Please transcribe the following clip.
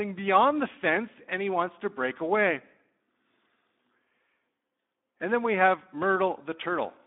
beyond the fence and he wants to break away. And then we have Myrtle the turtle.